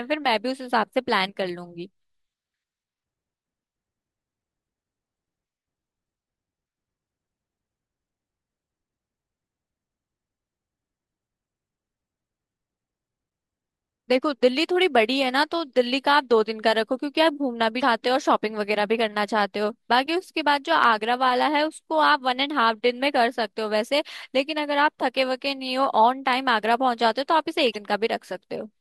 फिर मैं भी उस हिसाब से प्लान कर लूंगी देखो दिल्ली थोड़ी बड़ी है ना तो दिल्ली का आप दो दिन का रखो क्योंकि आप घूमना भी चाहते हो और शॉपिंग वगैरह भी करना चाहते हो बाकी उसके बाद जो आगरा वाला है उसको आप वन एंड हाफ दिन में कर सकते हो वैसे लेकिन अगर आप थके वके नहीं हो ऑन टाइम आगरा पहुंच जाते हो तो आप इसे दिन का भी रख सकते हो